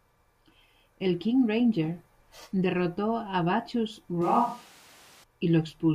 El King Ranger derrotó a Bacchus Wrath y lo expulsó